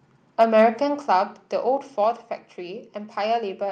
American Club The Old Ford Factory and Paya Lebar